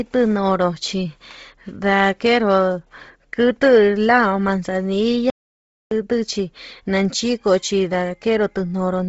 nonró chi ndakero kunru lau manzanilla, kutuchi nachingu chi ña'a kenru nono